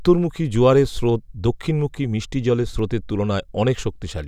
উত্তরমুখী জোয়ারের স্রোত দক্ষিণমুখী মিষ্টি জলের স্রোতের তুলনায় অনেক শক্তিশালী